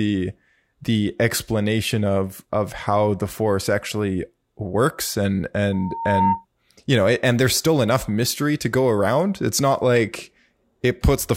the the explanation of of how the force actually works and and and you know and there's still enough mystery to go around it's not like it puts the